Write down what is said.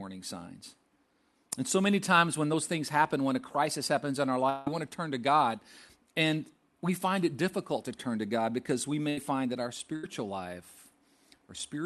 warning signs. And so many times when those things happen, when a crisis happens in our life, want to turn to God. And we find it difficult to turn to God because we may find that our spiritual life or spiritual